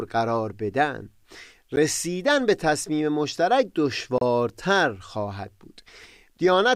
قرار بدن رسیدن به تصمیم مشترک دشوارتر خواهد بود دیانت